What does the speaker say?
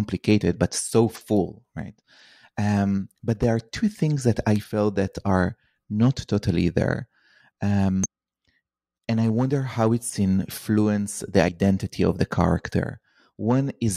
complicated, but so full, right? Um, but there are two things that I felt that are not totally there. Um, and I wonder how it's influenced the identity of the character. One is